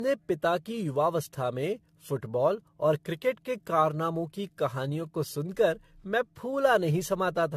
पिता की युवावस्था में फ़ुटबॉल और क्रिकेट के कारनामों की कहानियों को सुनकर मैं फूला नहीं समाता